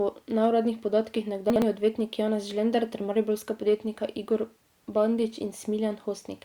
po neuradnih podatkih nekdanji odvetnik Janez Žlender ter mariborska podjetnika Igor Bandić in Smilijan Hostnik.